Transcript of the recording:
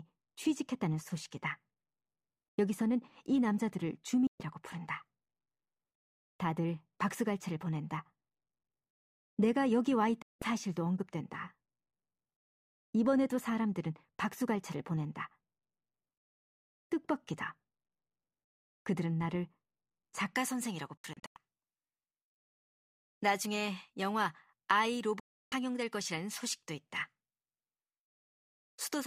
취직했다는 소식이다. 여기서는 이 남자들을 주민이라고 부른다. 다들 박수갈채를 보낸다. 내가 여기 와 있다는 사실도 언급된다. 이번에도 사람들은 박수갈채를 보낸다. 뜻밖이다. 그들은 나를 작가 선생이라고 부른다. 나중에 영화 아이 로봇이 상영될 것이라는 소식도 있다. 수도사들